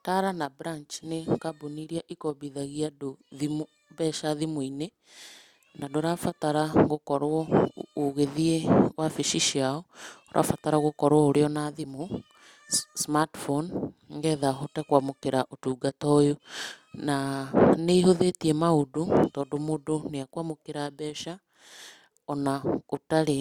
Tala na Branch nĩ kambuni iria ikombithagia andũ, mbeca thimũ-inĩ na ndũrabatara gũkorwo ũgĩthie wabici ciao, ũrabatara gũkorwo ũrĩo na thimũ smartphone nĩgetha uhote kwa mũkĩra ũtũngata ũyũ na nĩ ihuthĩtie maũndũ tondũ mũndũ nĩekwamũkira mbeca ona ũtarĩ